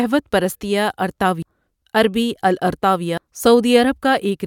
شہوت پرستیا ارطاویہ عربی الأرطاوية سعودی عرب کا ایک